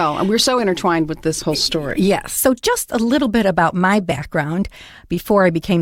Well, we're so intertwined with this whole story. Yes. So, just a little bit about my background before I became